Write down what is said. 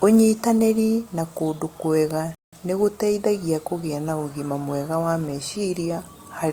Ũnyitanĩri na kũndũ kwega nĩ gũteithagia kũgĩa na ũgima mwega wa meciria harĩ